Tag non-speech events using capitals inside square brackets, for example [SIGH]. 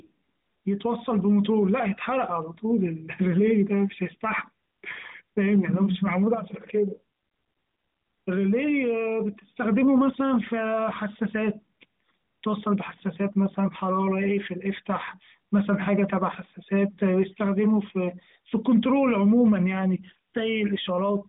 يتوصل بموتور لا يتحرق على طول ال- [LAUGHS] الريلي ده مش هيستحمل فاهم يعني هو مش معمول عشان كده الريلي آه، بتستخدمه مثلا في حساسات توصل بحساسات مثلا حرارة اقفل افتح مثلا حاجة تبع حساسات بيستخدموا في في الكنترول عموما يعني زي الإشارات